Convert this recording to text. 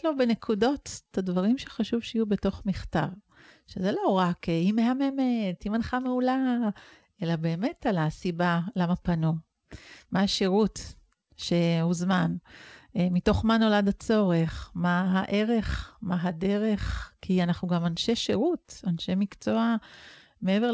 לו בנקודות את הדברים שחשוב שיהיו בתוך מכתב. שזה לא רק היא מהממת, היא מנחה מעולה, אלא באמת על הסיבה למה פנו. מה השירות שהוזמן, מתוך מה נולד הצורך, מה הערך, מה הדרך, כי אנחנו גם אנשי שירות, אנשי מקצוע מעבר